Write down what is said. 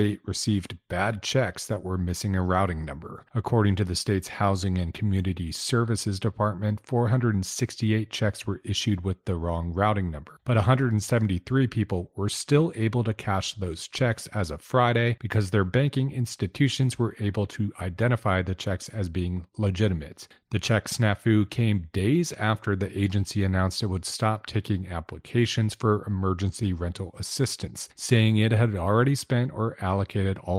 received bad checks that were missing a routing number. According to the state's Housing and Community Services Department, 468 checks were issued with the wrong routing number, but 173 people were still able to cash those checks as of Friday because their banking institutions were able to identify the checks as being legitimate. The check snafu came days after the agency announced it would stop taking applications for emergency rental assistance, saying it had already spent or allocated all